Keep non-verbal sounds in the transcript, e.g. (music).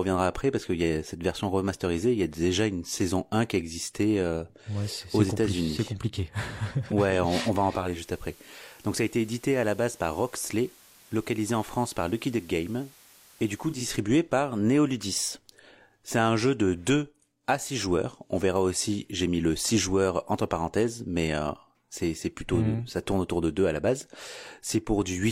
reviendra après parce qu'il y a cette version remasterisée, il y a déjà une saison 1 qui existait euh, aux États-Unis. C'est compliqué. (laughs) ouais, on, va en parler juste après. Donc ça a été édité à la base par Roxley, localisé en France par Lucky the Game et du coup distribué par Neoludis. C'est un jeu de 2 à 6 joueurs. On verra aussi, j'ai mis le 6 joueurs entre parenthèses, mais euh, c'est plutôt mm. ça tourne autour de deux à la base. C'est pour du 8